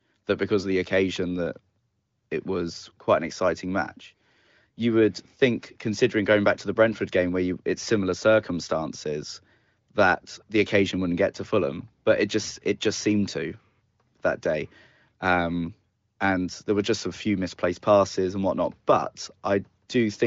That because of the occasion, that it was quite an exciting match. You would think, considering going back to the Brentford game where you, it's similar circumstances, that the occasion wouldn't get to Fulham, but it just it just seemed to that day. Um, and there were just a few misplaced passes and whatnot. But I do think